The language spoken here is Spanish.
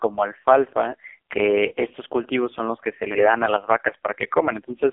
como alfalfa, que estos cultivos son los que se le dan a las vacas para que coman. Entonces,